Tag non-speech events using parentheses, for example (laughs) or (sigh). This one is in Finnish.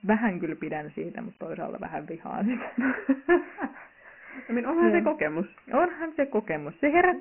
vähän kyllä pidän siitä, mutta toisaalta vähän vihaan sitä. (laughs) I mean, onhan ja. se kokemus. Onhan se kokemus. Se herättää